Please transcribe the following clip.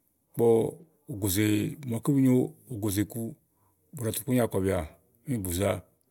mò maké bu nyo ògòzè ku bù ɖa tu ikùnyà àwakɔ ní ì bùza,